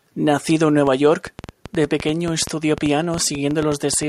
Nacido en Nueva York, de pequeño estudió piano siguiendo los deseos